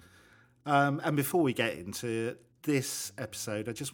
Um, and before we get into this episode, I just